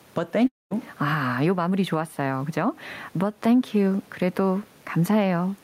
But thank you. 아, 요 마무리 좋았어요. 그죠? But thank you. 그래도 감사해요.